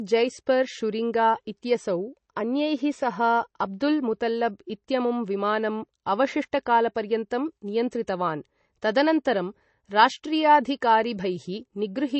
Jasper Schuringa इत्यसौ अन्यैः सह अब्दुल् मुतल्लब् इत्यमुं विमानम् अवशिष्टकालपर्यन्तं नियन्त्रितवान्, तदनन्तरं राष्ट्रियाधिकारिभैः निगृहीतः